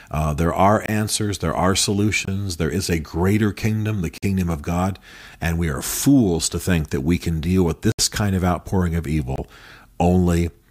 Uh, there are answers, there are solutions, there is a greater kingdom, the kingdom of God, and we are fools to think that we can deal with this kind of outpouring of evil only